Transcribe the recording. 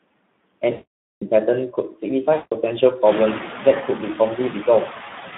any pattern could signify potential problems that could be promptly resolved